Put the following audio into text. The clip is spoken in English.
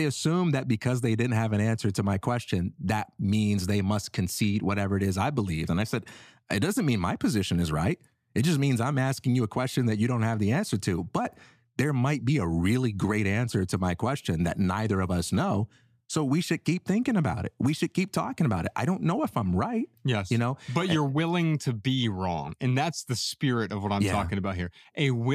they assume that because they didn't have an answer to my question, that means they must concede whatever it is I believe. And I said, it doesn't mean my position is right. It just means I'm asking you a question that you don't have the answer to. But there might be a really great answer to my question that neither of us know. So we should keep thinking about it. We should keep talking about it. I don't know if I'm right. Yes. You know, but you're willing to be wrong. And that's the spirit of what I'm yeah. talking about here a